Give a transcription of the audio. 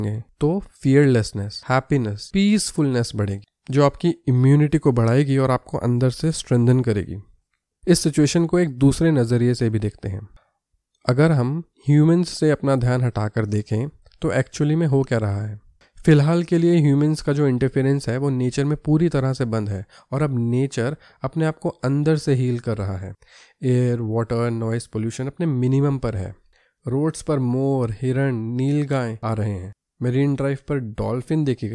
तो fearlessness happiness peacefulness बढ़ेगी जो आपकी इम्यूनिटी को बढ़ाएगी और आपको अंदर से स्ट्रेंथन करेगी इस सिचुएशन को एक दूसरे नज़रिए से भी देखते हैं अगर हम ह्यूमंस से अपना ध्यान हटाकर देखें तो एक्चुअली में हो क्या रहा है फिलहाल के लिए ह्यूमंस का जो इंटरफेरेंस है वो नेचर में पूरी तरह से बंद है और अब नेचर अपने आप को अंदर से हील कर रहा है एयर वाटर नॉइस पोल्यूशन अपने मिनिमम पर है रोड्स पर मोर हिरण नील गाय आ रहे हैं मेरीन ड्राइव पर डॉल्फिन देखी गई